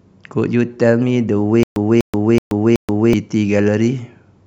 could you tell me the way City Gallery